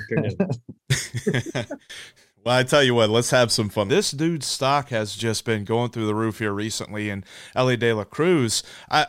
afternoon. Well, I tell you what, let's have some fun. This dude's stock has just been going through the roof here recently, and Elly De La Cruz. I,